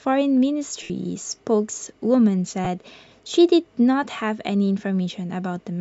Foreign Ministry spokeswoman said she did not have any information about the